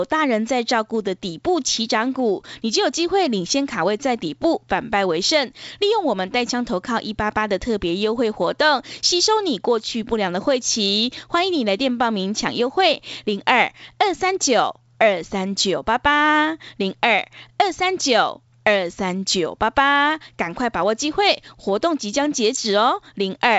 大人在照顾的底部起涨股，你就有机会领先卡位在底部，反败为胜。利用我们带枪投靠一。八八的特别优惠活动，吸收你过去不良的晦气，欢迎你来电报名抢优惠，零二二三九二三九八八，零二二三九二三九八八，赶快把握机会，活动即将截止哦，零二